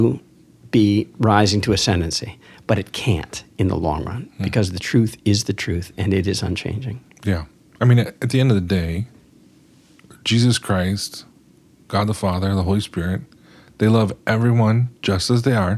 be rising to ascendancy but it can't in the long run mm. because the truth is the truth and it is unchanging. Yeah. I mean, at the end of the day, Jesus Christ, God the Father, the Holy Spirit, they love everyone just as they are.